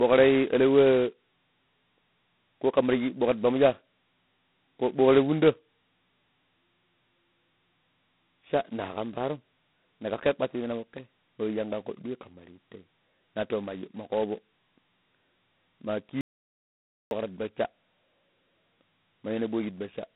bogra alaw wai aaa ko kamar shu bokkra domja ko bogra funda sha na kam parom napa ke kwatini pengo ke wa shanga kwadu wai kamar yu tee na too ma covo ma kiitu bokkra dosha ma yina ɓoji dotcha